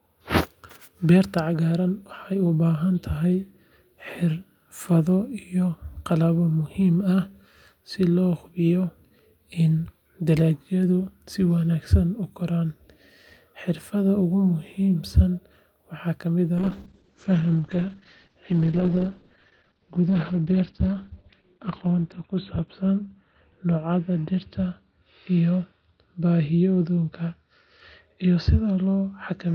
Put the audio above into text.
Beerta cagaaran waxay u baahan tahay xirfado iyo qalabyo muhiim ah si loo hubiyo in dalagyadu si wanaagsan u koraan. Xirfadaha ugu muhiimsan waxaa ka mid ah fahamka cimilada gudaha beerta, aqoonta ku saabsan noocyada dhirta iyo baahiyahooda, iyo sida loo